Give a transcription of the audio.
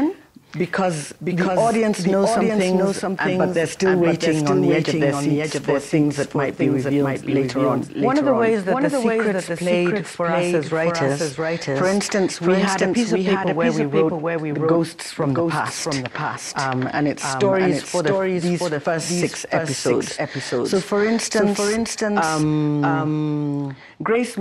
because the audience knows some things, uh, but they're still waiting on the edge of their seats for things that might be revealed later on. One of the ways that the secrets played for us as writers, for instance, we had a piece of paper where we wrote the ghosts from the past um, and it's stories for the, these first six episodes. So, for instance, um,